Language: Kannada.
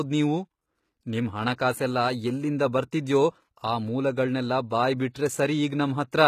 ನೀವು? ನಿಮ್ ಹಣಕಾಸೆಲ್ಲ ಎಲ್ಲಿಂದ ಬರ್ತಿದ್ಯೋ ಆ ಮೂಲಗಳ್ನೆಲ್ಲ ಬಾಯ್ಬಿಟ್ರೆ ಸರಿ ಈಗ್ ನಮ್ಹತ್ರ.